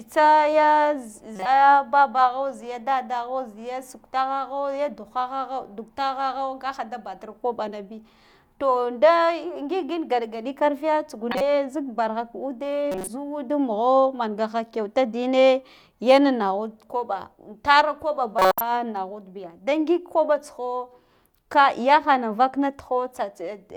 tsitsa ga zz babaghu ziya dadaghu ziya suktag agha ya duk haha duktaghagha nga hada batir koɓana bi to ngigin galgaɗi karfiya tsugune zik barha ka ude zu wud mugho manga ha keuta dine yenm naghud koɓa antara koɓa ba naghud biya da ngig koɓa tsiho ka yahana an vakna tiho tsats ed